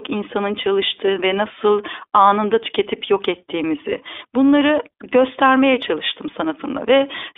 insanın çalıştığı ve nasıl anında tüketip yok ettiğimizi. Bunları göstermeye çalıştım sanatımla ve